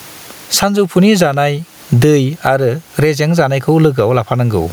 सानजौफुनि जानाय, दै आरो रेजें जानायखौ लोगोआव लांफानांगौ।